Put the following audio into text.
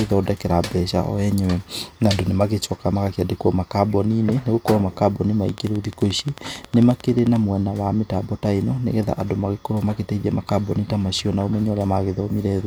gũgĩthondekera mbeca o enyewe. Na Andũ nĩmagĩcokaga magakĩandĩkwo makambũninĩ, nĩ gũkorwo makambũni maingi rĩu thikũ ici nĩmakĩrĩ na mwena wa mĩtambo ta ĩno nĩgetha Andũ magagĩkorwo magĩteithia makambũni ta macio na ũmenyo ũrĩa magĩthomire